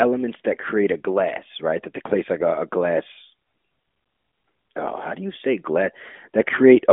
elements that create a glass, right? That the clay's like a, a glass. Oh, how do you say glass? That create a